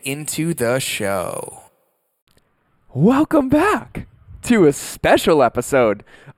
into the show. Welcome back to a special episode